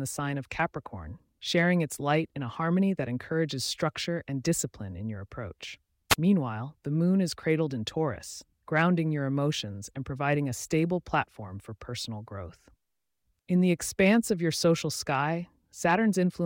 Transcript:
the sign of Capricorn, sharing its light in a harmony that encourages structure and discipline in your approach. Meanwhile, the moon is cradled in Taurus, grounding your emotions and providing a stable platform for personal growth. In the expanse of your social sky, Saturn's influence